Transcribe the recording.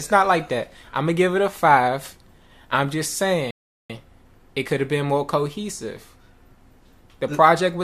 It's not like that. I'm gonna give it a five. I'm just saying, it could have been more cohesive. The project was